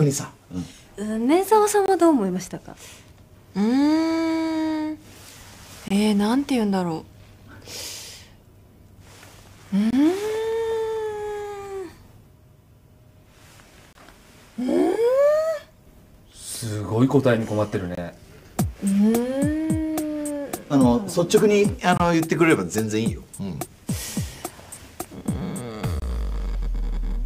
直にさ、うん、梅沢さんはどう思いましたかうんえー、なんて言うんだろうすごい答えに困ってるねうんあの率直にあの言ってくれれば全然いいよ、うん、うん